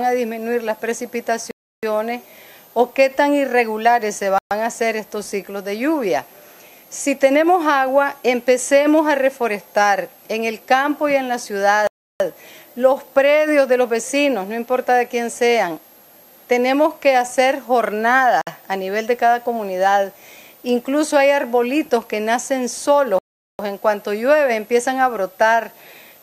a disminuir las precipitaciones o qué tan irregulares se van a hacer estos ciclos de lluvia. Si tenemos agua, empecemos a reforestar en el campo y en la ciudad, los predios de los vecinos, no importa de quién sean. Tenemos que hacer jornadas a nivel de cada comunidad. Incluso hay arbolitos que nacen solos, en cuanto llueve empiezan a brotar